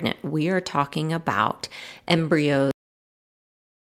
pregnant. We are talking about embryos,